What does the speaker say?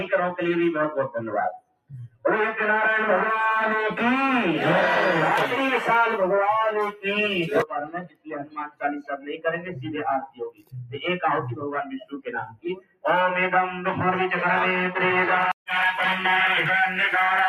परिकरों के लिए भी बहुत बहुत धन्यवाद नारायण भगवान की साल भगवान की दोपहर में इसलिए हनुमान चालीसा नहीं करेंगे सीधे आरती होगी तो एक आहुति भगवान विष्णु के नाम की ओम एदम दुखर्वी चक्रमे प्रेगा